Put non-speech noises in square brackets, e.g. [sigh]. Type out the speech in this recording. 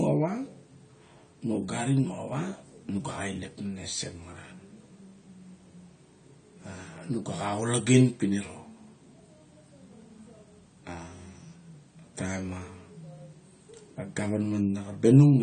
a wa? Nu ogarin lamun a wa, [hesitation] [unintelligible] nu ga xa oloden piniro. a taim a gavanman na rabe nung